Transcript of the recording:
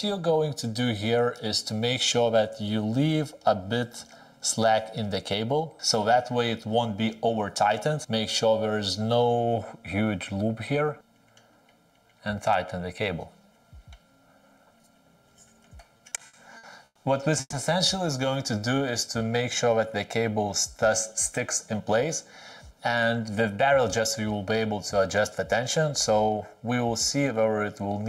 you're going to do here is to make sure that you leave a bit slack in the cable so that way it won't be over tightened make sure there is no huge loop here and tighten the cable what this essentially is going to do is to make sure that the cable sticks in place and with barrel adjuster you will be able to adjust the tension so we will see whether it will